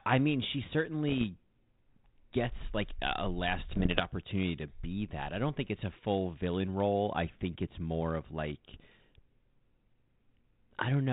I mean, she certainly gets like a last minute opportunity to be that. I don't think it's a full villain role. I think it's more of like I don't